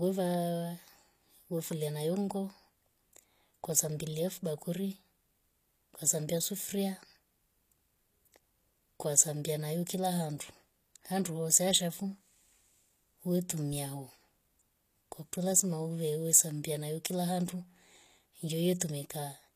wevawawa ufulia nayo nguo kwa saa sa mbuliafu bakuri. lwasambiya sufuria. kwasambiya nayo kila handu. handu hoseshafu wetumia ho kwatulu lazima uweuwe sambia nayo kila handu. ndo hiyo tumika